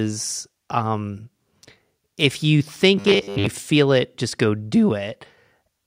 um, if you think it and you feel it, just go do it.